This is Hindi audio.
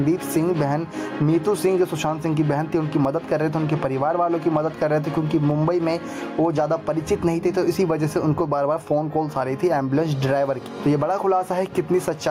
संदीप सिंह बहन मीतू सिंह जो सुशांत सिंह की बहन थी उनकी मदद कर रहे थे उनके परिवार वालों की मदद कर रहे थे क्योंकि मुंबई में वो ज़्यादा परिचित नहीं थे तो इसी वजह से उनको बार बार फ़ोन कॉल्स आ रही थी एम्बुलेंस ड्राइवर की तो ये बड़ा खुलासा है कितनी सच्चाई